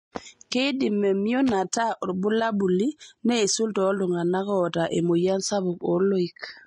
Keidim emion ataa olbulabuli, neisul tooltung'ana oota emoyian sapuk ooloik.